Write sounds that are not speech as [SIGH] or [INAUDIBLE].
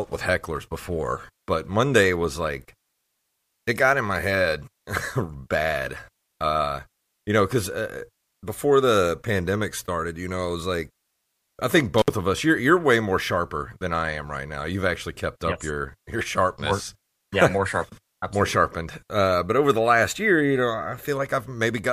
with hecklers before. But Monday was like, it got in my head [LAUGHS] bad. Uh, you know, because uh, before the pandemic started, you know, it was like, I think both of us, you're you're way more sharper than I am right now. You've actually kept up yes. your your sharpness. More, yeah, more [LAUGHS] sharp. Absolutely. more sharpened. Uh, but over the last year, you know, I feel like I've maybe gotten